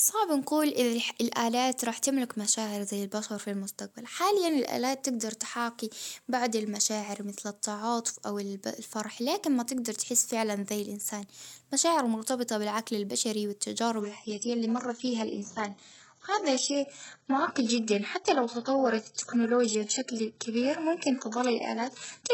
صعب نقول الآلات راح تملك مشاعر زي البشر في المستقبل، حاليا الآلات تقدر تحاكي بعض المشاعر مثل التعاطف أو الفرح، لكن ما تقدر تحس فعلا زي الإنسان، مشاعره مرتبطة بالعقل البشري والتجارب الحياتية اللي مرت فيها الإنسان، وهذا شيء معقد جدا حتى لو تطورت بشكل كبير، ممكن تظل الآلات